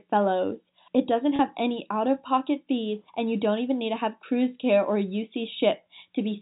fellows. It doesn't have any out of pocket fees, and you don't even need to have Cruz Care or UC SHIP to be